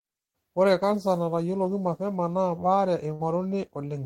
Ore kansa natayioloki mapema naa baare eingoruni oleng'.